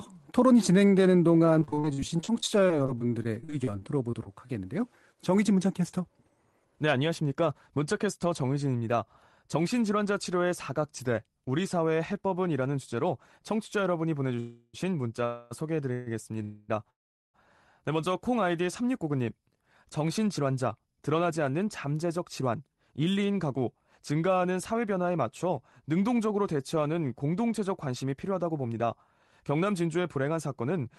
토론이 진행되는 동안 보내주신 청취자 여러분들의 의견 들어보도록 하겠는데요. 정의진 문자캐스터. 네, 안녕하십니까. 문자캐스터 정의진입니다. 정신질환자 치료의 사각지대, 우리 사회의 해법은 이라는 주제로 청취자 여러분이 보내주신 문자 소개해드리겠습니다. 네, 먼저 콩 아이디 3699님. 정신질환자, 드러나지 않는 잠재적 질환, 1, 2인 가구, 증가하는 사회 변화에 맞춰 능동적으로 대처하는 공동체적 관심이 필요하다고 봅니다. 경남 진주의 불행한 사건은